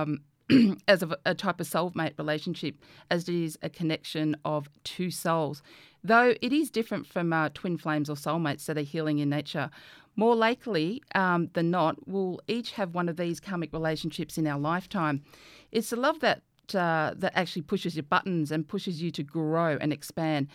as a, a, type of soulmate relationship, as it is a connection of two souls. Though it is different from uh, twin flames or soulmates that are healing in nature, more likely um, than not, we'll each have one of these karmic relationships in our lifetime. It's the love that that uh, that actually pushes your buttons and pushes you to grow and expand.